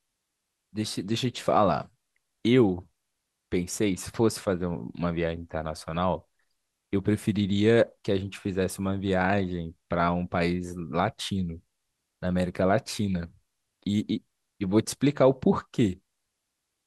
deixa, deixa eu te falar. Eu pensei, se fosse fazer um- uma viagem internacional, Eu preferiria que a gente fizesse uma viagem para um país latino, da América Latina. E, e eu vou te explicar o porquê.